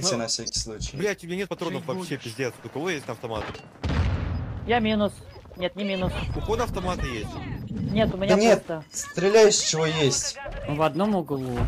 ну, на всякий случай. Блять, у меня нет патронов вообще, пиздец. У кого есть автомат? Я минус. Нет, не минус. У кого автоматы есть? Нет, у меня да нет, просто... стреляй с чего есть. В одном углу.